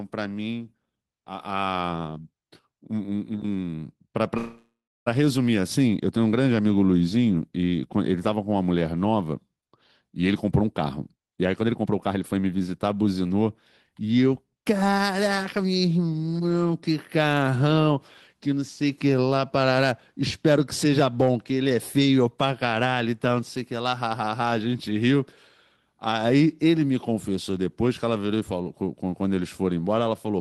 para mim a, um, para resumir assim, eu tenho um grande amigo Luizinho e quan- ele estava com uma mulher nova e ele comprou um carro. E aí quando ele comprou o carro, ele foi me visitar, buzinou e eu, caraca, meu irmão, que carrão, que não sei que lá, parará. Espero que seja bom, que ele é feio pra caralho e tal, não sei que lá, hahaha, a gente riu. Aí ele me confessou depois que ela virou e falou, qu- qu- quando eles foram embora, ela falou,